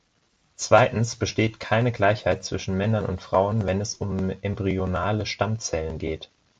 Zweitens besteht keine Gleichheit zwischen Männern und Frauen, wenn es um embryonale Stammzellen geht.